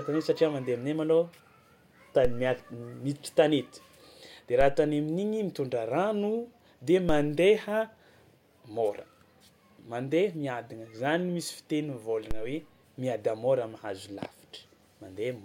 tanety satria mandeha aminay malôha tany mial- m- miditry tanety de raha ataony amin'igny mitondra rano de mandeha môra, mandeha miadagna, zany misy fiteny mivôlagna hoe miada-môra mahazo lavitra, mandeha